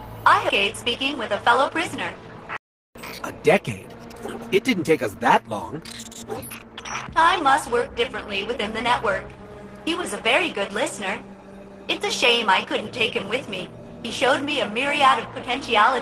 I have decade speaking with a fellow prisoner. A decade? It didn't take us that long. I must work differently within the network. He was a very good listener. It's a shame I couldn't take him with me. He showed me a myriad of potentialities